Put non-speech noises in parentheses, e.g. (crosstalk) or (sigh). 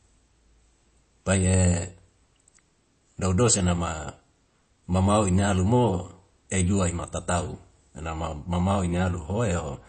pay (hesitation) dao do senama mamau ina lo mo ek lua imak tatahu namau mamau ina alu hoe